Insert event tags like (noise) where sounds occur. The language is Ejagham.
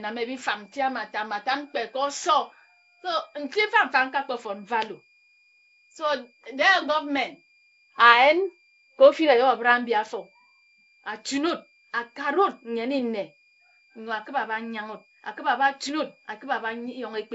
name bi fam. Nti ama tat m kpe ka oso. So (unintelligible) nti mfa nfa n ka kpo fam mba n ka kpo fon value (unintelligible) so (unintelligible) a yen ofiraeyo obhǝre ambi afo. Atuni wut, a kare wut nnyen i nne nyo a kǝbha a bha nyaghe wut. kǝbha a bha tuni wut. A kǝbha a bha yongha ekpin